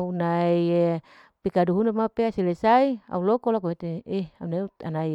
laku aulo pikadu hunuri auseka kamar